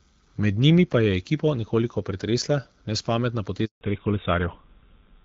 Med njimi pa je ekipo nekoliko pretresla nespametna poteza treh kolesarjev.